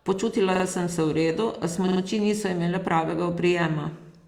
Počutila sem se v redu, a smuči niso imele pravega oprijema.